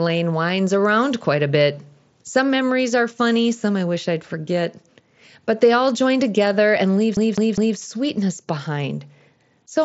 lane winds around quite a bit. Some memories are funny, some I wish I'd forget, but they all join together and leave sweetness behind. So